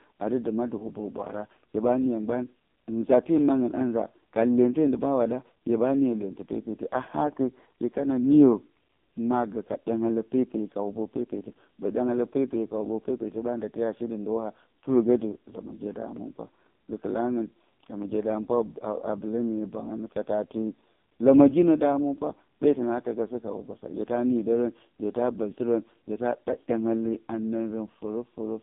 a dɨ dɨma dɨ hubo ɓwaara, hye ɓa niyo mgban, nzate mangɨn a nza, ka lyente ndi ɓawa ɗa, hye ɓa niyo lyentɨ pepeti. A haka hye kana niyo, ma gǝ ka ɗyangalǝ pepeye, ka hubo pepetǝ, ɓǝ ɗyangalǝ pepeye ka hubo pepetǝ ɓanda shi dɨ nduwa? Pɨrgǝ dɨ lǝmǝgye da hǝmɨnpw. Gǝkɨlǝ angɨn, lǝmǝgye da hǝmɨnpwa a bɨlǝ miye bwang anǝ satǝ atɨ, lǝmǝginǝ da hǝmɨnpwa, ɓe tǝnaa tǝkǝsǝ ka hubosa, hye da nidǝrǝ, hye ta bǝltɨrǝn, hye ta ɗa ɗyangale a nǝngrǝn, fǝrǝ-fǝrǝ.